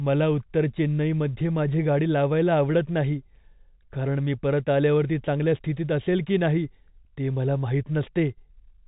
मला उत्तर चेन्नईमध्ये माझी गाडी लावायला आवडत नाही, कारण मी परत आल्यावर ती चांगल्या स्थितीत असेल की नाही ते मला माहित नसते.